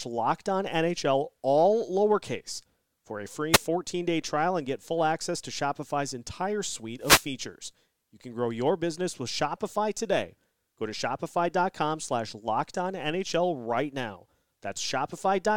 LockedOnNHL, all lowercase, for a free 14-day trial and get full access to Shopify's entire suite of features. You can grow your business with Shopify today. Go to Shopify.com slash LockedOnNHL right now. That's Shopify.com